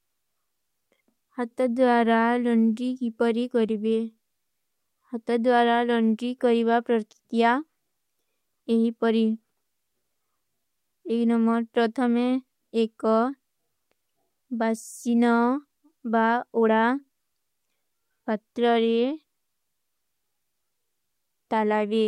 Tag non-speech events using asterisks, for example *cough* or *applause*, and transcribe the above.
ହତ୍ତା ଦ୍ଵାରା ଲଂଡ୍ରୀ କୀ ପରୀ କରିବେ। ହତ୍ତା ଦ୍ଵାରା ଲଂଡ୍ରୀ କରୀବା ପ୍ରତିତ୍ଯା ଏହୀ ପରୀ। ଏଗ ନମଃ ତ୍ରଥମେ ଏକ *hesitation* ବସିନ ବା ଉଡା ପତ୍ର ରେ *hesitation* ତଲାଵେ।